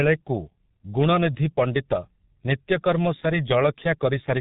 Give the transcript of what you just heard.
ଗୁଣନିଧି ପଣ୍ଡିତ, ନିତ୍ୟକର୍ମ ସାରି ଜଳଖିଆ କରିସାରିଥାନ୍ତି